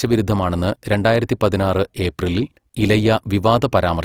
ദേശവിരുദ്ധമാണെന്ന് രണ്ടായിരത്തി പതിനാറ് ഏപ്രിലിൽ ഇലയ്യ വിവാദ പരാമർശം